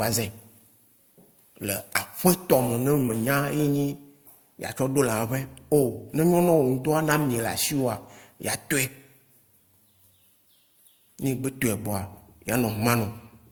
va zẽ. Le aƒe tɔme ne me nya ye nyi ya tsɔ ɖo lãhuẽ o, ne enyɔ̃ na wo ŋtɔa ne ami le ashi woa, ya tɔxɛ. Ne egbe tɔɛ kpɔa, ya nɔ manu